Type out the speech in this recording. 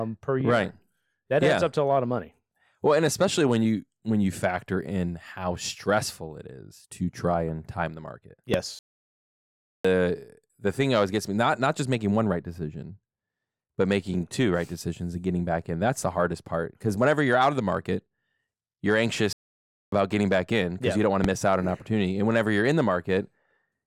per year. Right. That adds up to a lot of money. Well, and especially when you when you factor in how stressful it is to try and time the market. Yes. to the thing always gets me not not just making one right decision, but making two right decisions and getting back in. That's the hardest part. Because whenever you're out of the market, you're anxious about getting back in because yeah. you don't want to miss out on an opportunity. And whenever you're in the market